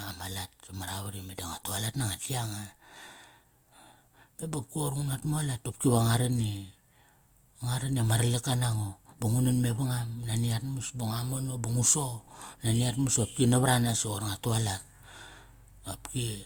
anga ma lat maravat i meda nga tualat nanga di yanga. Ba bopki qoir ngu nat mualat da nga ran, ngua ran i ama ralaka nango Ba ngu nan mevangam nani at mas ba ngua mono ba ngu so nani at mas opki navaranas i qoir nga tualat. Qopki